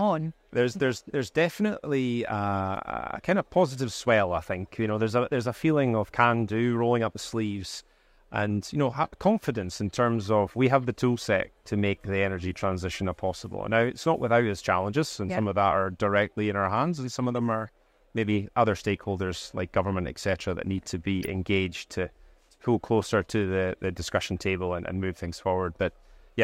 on. There's there's there's definitely a, uh, a kind of positive swell. I think you know there's a there's a feeling of can do, rolling up the sleeves, and you know confidence in terms of we have the tool set to make the energy transition a possible. Now it's not without its challenges, and yeah. some of that are directly in our hands, and some of them are maybe other stakeholders like government, etc., that need to be engaged to pull closer to the, the discussion table and, and move things forward. But